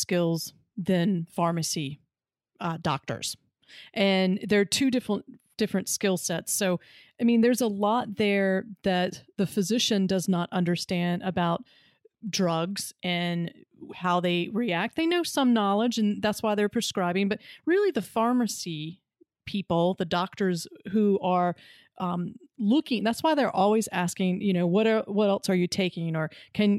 skills than pharmacy uh, doctors and there are two different different skill sets so i mean there's a lot there that the physician does not understand about drugs and how they react. They know some knowledge and that's why they're prescribing, but really the pharmacy people, the doctors who are um, looking. That's why they're always asking, you know, what are what else are you taking, or can